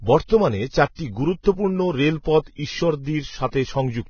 বর্তমানে চারটি গুরুত্বপূর্ণ রেলপথ ঈশ্বরদীর সাথে সংযুক্ত